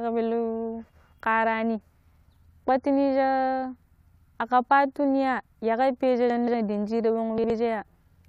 pilu kaara ni pattini sha aka patu niya yagai peje shana dinji ta wumo peje ya